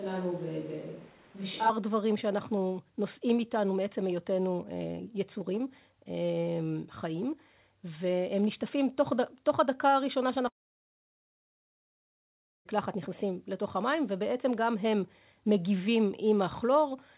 שלנו ו- ו- ושאר דברים שאנחנו נושאים איתנו מעצם היותנו אה, יצורים אה, חיים. והם נשטפים תוך, ד... תוך הדקה הראשונה שאנחנו במקלחת נכנסים לתוך המים, ובעצם גם הם מגיבים עם הכלור,